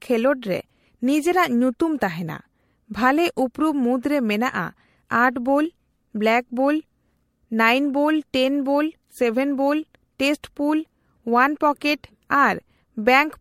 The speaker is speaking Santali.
ᱠᱷᱮᱞᱳᱰ ᱨᱮ ᱱᱤᱡᱮᱨᱟᱜ ᱧᱩᱛᱩᱢ ᱛᱟᱦᱮᱸᱱᱟ, ᱵᱷᱟᱞᱮ ᱩᱯᱨᱩᱢ ᱢᱩᱫᱽ ᱨᱮ ᱢᱮᱱᱟᱜ eight ball, blackball, nine ball, ten ball,, seven ball, test pool, one pocket ᱟᱨ ᱵᱮᱝᱠ